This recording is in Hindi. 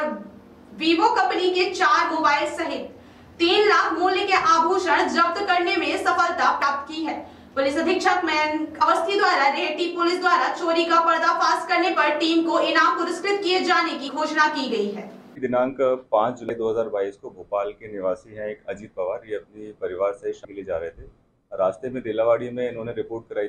वीवो कंपनी के चार मोबाइल सहित तीन लाख मूल्य के आभूषण जब्त करने में सफलता प्राप्त की है पुलिस अधीक्षक मयंक अवस्थी द्वारा रेहटी पुलिस द्वारा चोरी का पर्दाफाश करने पर टीम को इनाम पुरस्कृत किए जाने की घोषणा की गई है दिनांक 5 जुलाई 2022 को भोपाल के निवासी हैं एक अजीत पवार ये अपने परिवार से के लिए जा रहे थे रास्ते में दिलावाड़ी में इन्होंने रिपोर्ट कराई